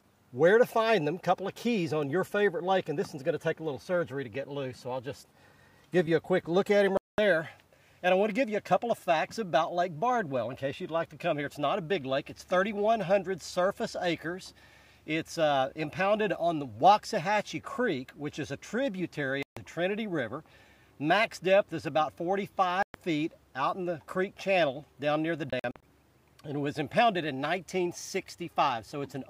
where to find them, couple of keys on your favorite lake, and this one's gonna take a little surgery to get loose, so I'll just give you a quick look at him there. And I wanna give you a couple of facts about Lake Bardwell in case you'd like to come here. It's not a big lake, it's 3,100 surface acres. It's uh, impounded on the Waxahachie Creek, which is a tributary the Trinity River. Max depth is about 45 feet out in the creek channel down near the dam and was impounded in 1965. So it's an